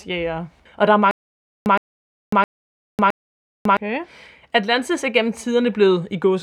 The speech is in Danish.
jæger og der er mange, Okay. Atlantis er gennem tiderne blevet i